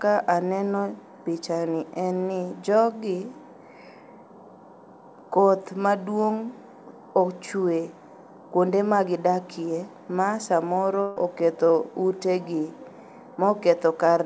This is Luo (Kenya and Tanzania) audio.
ka aneno pichani, en ni jogi, koth maduong' ochwe kuonde ma gidakie, ma samoro oketho utegi. Ma oketho kar